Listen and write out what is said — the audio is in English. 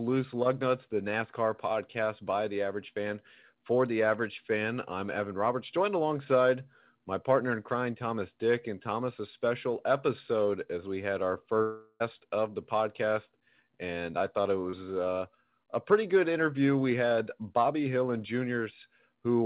Loose Lug Nuts, the NASCAR podcast by the average fan. For the average fan, I'm Evan Roberts, joined alongside my partner in crime, Thomas Dick. And Thomas, a special episode as we had our first guest of the podcast. And I thought it was uh, a pretty good interview. We had Bobby Hillin Juniors, who